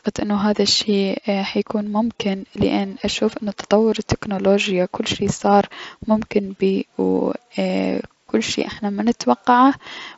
هذا الشي حيكون ممكن لأن اشوف انو تطور التكنولوجيا كلشي صار ممكن بيه و كلشي احنا منتوقعه